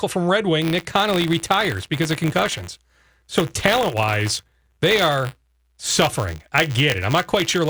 from Red Wing, Nick Connolly, retires because of concussions. So talent wise, they are suffering. I get it. I'm not quite sure a